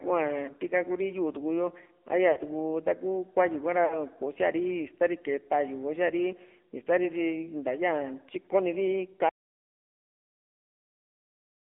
kuaa tika kuuri yuu tuku yo taya tuku kuu kua´yu ka ra kò´o sia´ri istari kee ta´yu kò´o sia´ri istari tyi nta tyikoni ti kaá